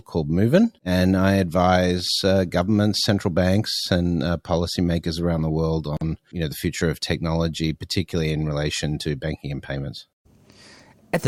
called Moven, and I advise uh, governments, central banks, and uh, policymakers around the world on you know the future of technology, particularly in relation to banking and payments. At